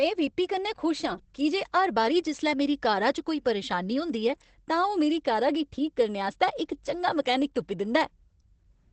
में वीपी कन्नै खुश आं की जे हर बारी जिसलै मेरी कारा च कोई परेशानी होंदी ऐ, तां ओह् मेरी कारा गी ठीक करने आस्तै इक चंगा मैकेनिक तुप्पी दिंदा ऐ।